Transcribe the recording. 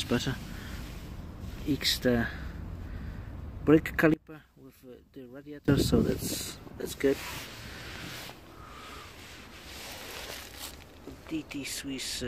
better. XT brake caliper with uh, the radiator, so that's that's good. DT Swiss